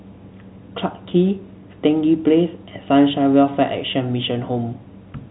Clarke Quay Stangee Place and Sunshine Welfare Action Mission Home